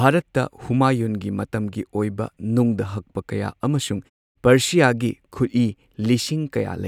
ꯚꯥꯔꯠꯇ ꯍꯨꯃꯥꯌꯨꯟꯒꯤ ꯃꯇꯝꯒꯤ ꯑꯣꯏꯕ ꯅꯨꯡꯗ ꯍꯛꯄ ꯀꯌꯥ ꯑꯃꯁꯨꯡ ꯄꯔꯁꯤꯌꯥꯒꯤ ꯈꯨꯠꯏ ꯂꯤꯁꯤꯡ ꯀꯌꯥ